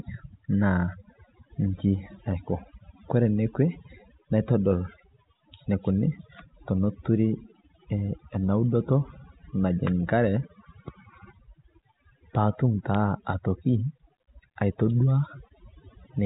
nchii aikoo kore nekwee naitodol neikuni tonoturii enaa udotoo najing' nkaree paatum taa atokii aitodua